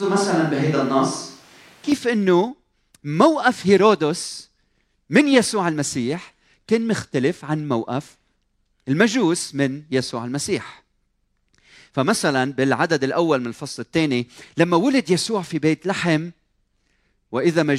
مثلا بهيدا النص كيف انه موقف هيرودس من يسوع المسيح كان مختلف عن موقف المجوس من يسوع المسيح فمثلا بالعدد الاول من الفصل الثاني لما ولد يسوع في بيت لحم واذا